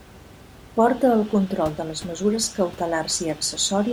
Porta el control de les mesures cautelars i accessòries